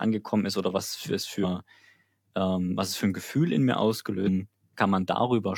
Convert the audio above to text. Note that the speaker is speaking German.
angekommen ist oder was es für, ähm, was es für ein Gefühl in mir ausgelöst dann kann man darüber